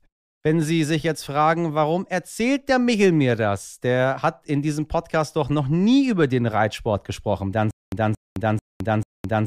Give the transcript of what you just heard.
Wenn Sie sich jetzt fragen, warum erzählt der Michel mir das? Der hat in diesem Podcast doch noch nie über den Reitsport gesprochen. Dann recht.